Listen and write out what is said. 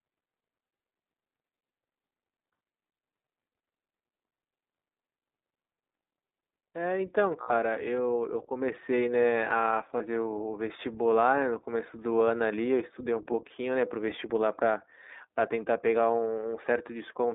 É, então, cara, eu, eu comecei, né, a fazer o, o vestibular, né, no começo do ano ali, eu estudei um pouquinho, né, pro vestibular para para tentar pegar um, um certo desconto